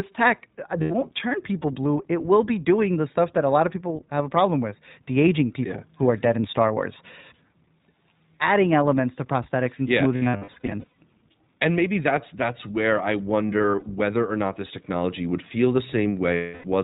tech uh, they won't turn people blue it will be doing the stuff that a lot of people have a problem with the aging people yeah. who are dead in star wars adding elements to prosthetics and yeah. smoothing out his skin and maybe that's that's where I wonder whether or not this technology would feel the same way was